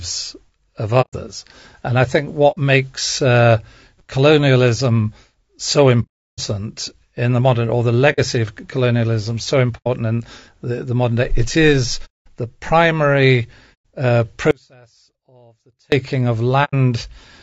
of others. And I think what makes uh, colonialism so important in the modern, or the legacy of colonialism so important in the, the modern day, it is the primary uh, taking of land